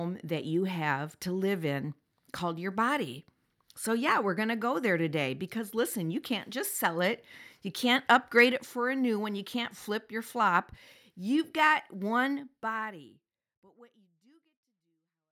that you have to live in called your body. So, yeah, we're going to go there today because listen, you can't just sell it. You can't upgrade it for a new one. You can't flip your flop. You've got one body. But what you do get to do, however,